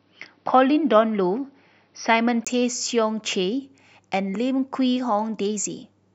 Pauline Dawn Loh Simon Tay Seong Chee and Lim Quee Hong Daisy